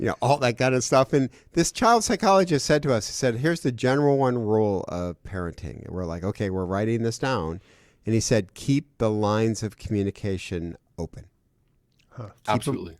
you know all that kind of stuff. And this child psychologist said to us, he said, "Here's the general one rule of parenting." And we're like, "Okay, we're writing this down," and he said, "Keep the lines of communication open." Huh. Keep Absolutely, them,